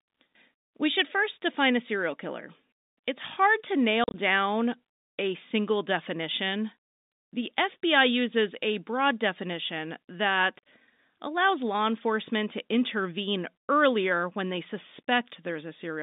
We should first define a serial killer. It's hard to nail down a single definition. The FBI uses a broad definition that allows law enforcement to intervene earlier when they suspect there's a serial